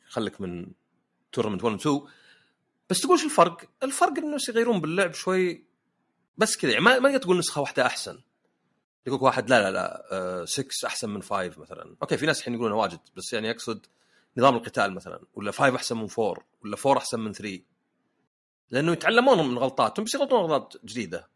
خليك من تورمنت 1 و 2 بس تقول شو الفرق؟ الفرق انه يغيرون باللعب شوي بس كذا يعني ما ما تقول نسخه واحده احسن يقولك واحد لا لا لا 6 آه، احسن من 5 مثلا اوكي في ناس الحين يقولون واجد بس يعني اقصد نظام القتال مثلا ولا 5 احسن من 4 ولا 4 احسن من 3 لانه يتعلمون من غلطاتهم بس يغلطون غلطات جديده